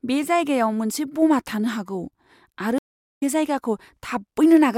बे जायगायाव मोनसे ब'मा थानो हागौ आरो बे जायगाखौ थाबैनो